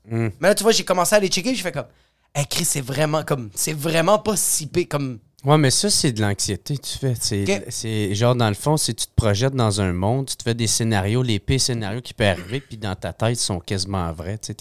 Mm. Mais là, tu vois, j'ai commencé à les checker, j'ai fait comme, écrit c'est vraiment comme, c'est vraiment pas si pé Comme, Ouais, mais ça, c'est de l'anxiété, tu fais. C'est, genre, dans le fond, si tu te projettes dans un monde, tu te fais des scénarios, les pires scénarios qui peuvent arriver, puis dans ta tête, ils sont quasiment vrais. Tu es